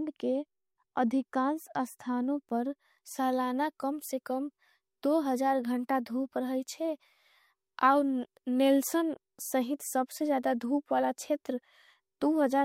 के अधिकांस अस थानों पर सालाना। कम से कम तो हजार घंटा धूप रहा है चे आव। नेलसन सहीट सबसे ज़्यादा धूपवाला छेत्र तो। अजार